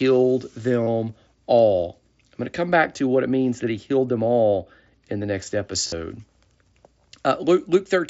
healed them all. I'm going to come back to what it means that he healed them all in the next episode. Uh, Luke, Luke 13